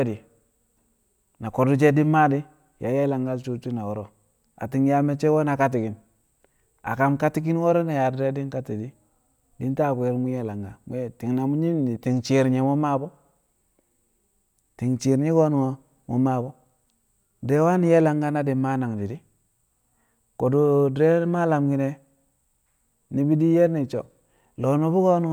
di̱ na ko̱du̱ she̱ di̱ maa di̱ be̱ yang ye̱ langka suu shi̱ne̱ wo̱ro̱ atti̱n yaa me̱cce̱ we̱ na kati̱ki̱n a kam kati̱ki̱n wo̱ro̱ na di̱re̱ kati̱ di̱ ta kwir mu̱ ye̱ langka ti̱ng na mu̱ nyi̱m nyi̱mdi ti̱ng shi̱i̱r mu̱ maa bu̱ ti̱ng shi̱i̱r nang ko̱ mu̱ maa bu̱ di̱re̱ wani̱ ye̱ langka na di̱ maa nangji̱ di̱ ko̱du̱ di̱re̱ maa lamki̱n ne̱ ni̱bi̱ di̱ ye̱rni̱n so̱ lo̱o̱ nu̱bu̱ ko̱nu̱n